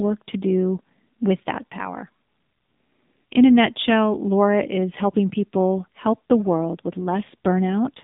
work to do with that power. In a nutshell, Laura is helping people help the world with less burnout,